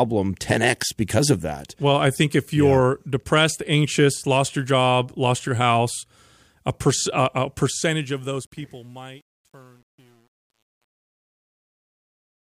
problem 10x because of that well i think if you're yeah. depressed anxious lost your job lost your house a, per- a percentage of those people might turn to uh, drugs mm-hmm. which then could